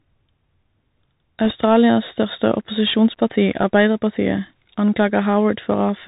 Australias største opposisjonsparti - Arbeiderpartiet - anklager Howard for å ha